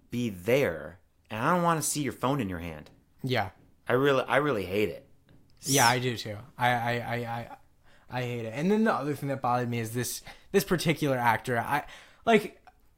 be there, and I don't want to see your phone in your hand. Yeah. I really, I really hate it. Yeah, I do too. I, I, I, I, I hate it. And then the other thing that bothered me is this, this particular actor. I like,